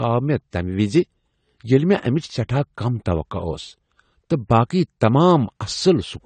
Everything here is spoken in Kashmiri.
آو مےٚ تمہ وز ییٚلہ مےٚ امچ سٮ۪ٹھاہ کم توقع ٲس تہٕ باقٕے تمام اصل